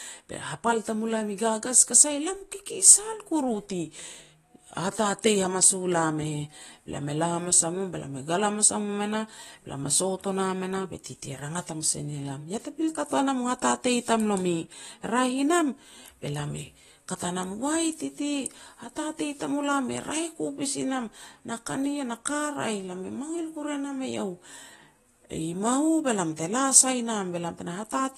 be hapal tamulam i gagagas tara sah lam i kikisal kuru ti hatatei hamas u lam e heh. Be lam e la hamas a mum be lam e gal hamas a mum e nah, be lam me sot o nam e nah, be titi rangat hamas e ne lam, "Te pil kat ua nam u hatatei tamlomi, raeh i nam?" Be lam e kat a nam, "Wai titi, hatatei tamulam e raeh ku pasi nam, na ka nien a ka raeh lam e mangil kuru e nam eiau. I mahu be lam te la sai nam na hatatei